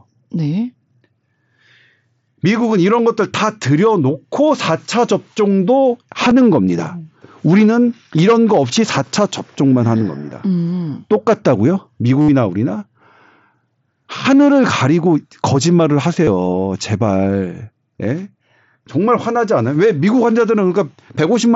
네. 미국은 이런 것들 다 들여놓고 4차 접종도 하는 겁니다. 음. 우리는 이런 거 없이 4차 접종만 하는 겁니다. 음. 똑같다고요? 미국이나 우리나? 하늘을 가리고 거짓말을 하세요. 제발. 예? 정말 화나지 않아요? 왜 미국 환자들은 그러니까 150만